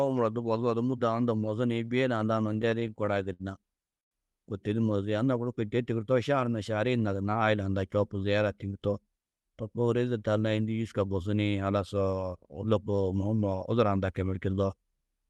muro du mozu odu mûddo-ã unda mozu ni bîe naa lanuũ ndedĩ korã gunna kôi to di mozi. Anna guru kôi to di tigirtoo, šahar na šaharêe na gunna aila hundã čoopu ziyara tigirtoo to koo ôroze taa layindî jûska bosu nii halas lôko mûhum udura hundã kemelčundoo,